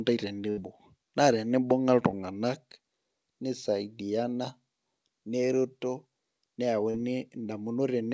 intae tenebo. naa tenimbung'a iltunganak nisaidiana .nereto. neyauni damunot